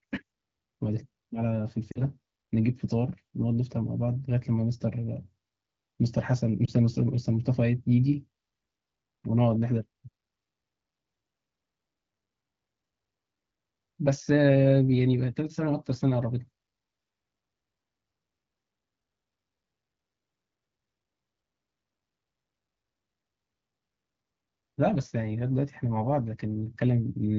وبعد كده على فلفلة نجيب فطار نقعد نفطر مع بعض لغاية لما مستر مستر حسن مستر مستر, مستر مصطفى يجي ونقعد نحضر بس آه، يعني بقى تالت ثانوي أكتر سنة قربتنا لا بس يعني لغاية دلوقتي احنا مع بعض لكن نتكلم من-